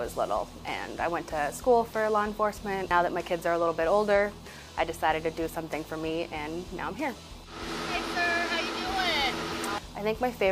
was little, and I went to school for law enforcement. Now that my kids are a little bit older, I decided to do something for me, and now I'm here. Hey, sir, how you doing? I think my favorite